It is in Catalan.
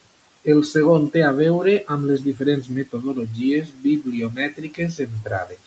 El segon té a veure amb les diferents metodologies bibliomètriques emprades.